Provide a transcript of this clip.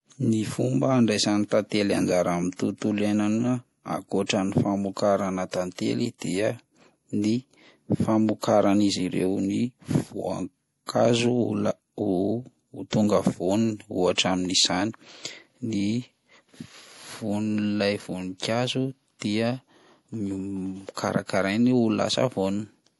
Ny fomba handraisan'ny tantely anjara amin'ny tontolo iainana ankoatran'ny famokarana tantely dia ny famokaran'izy ireo ny voankazo ho la- ho- ho tonga voany ohatra amin'izany ny voan'ilay voninkazo dia karakarainy ho lasa voany.